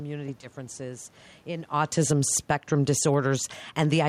community differences in autism spectrum disorders and the